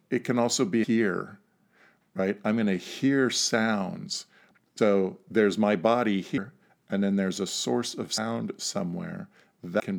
it can also be hear, right? I'm going to hear sounds. So there's my body here, and then there's a source of sound somewhere. That can